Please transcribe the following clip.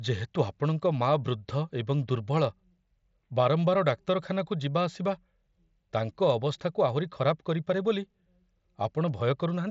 ଯେହେତୁ ଆପଣଙ୍କ ମାଆ ବୃଦ୍ଧ ଏବଂ ଦୁର୍ବଳ, ବାରମ୍ବାର ଡାକ୍ତରଖାନାକୁ ଯିବା ଆସିବା ତାଙ୍କ ଅବସ୍ଥାକୁ ଆହୁରି ଖରାପ କରିପାରେ ବୋଲି ଆପଣ ଭୟ କରୁନାହାନ୍ତି